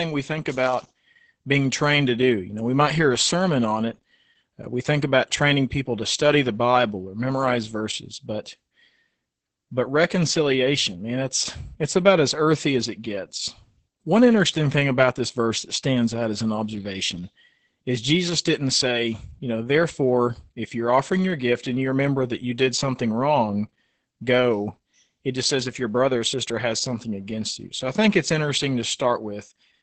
thing we think about being trained to do. You know, we might hear a sermon on it. Uh, we think about training people to study the Bible or memorize verses, but but reconciliation, man, it's it's about as earthy as it gets. One interesting thing about this verse that stands out as an observation is Jesus didn't say, you know, therefore, if you're offering your gift and you remember that you did something wrong, go. It just says if your brother or sister has something against you. So I think it's interesting to start with